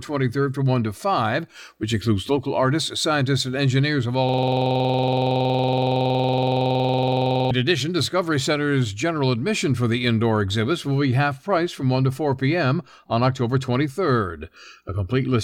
23rd from 1 to 5, which includes local artists, scientists, and engineers of all In addition, Discovery Center's general admission for the indoor exhibits will be half price from 1 to 4 p.m. on October 23rd. A complete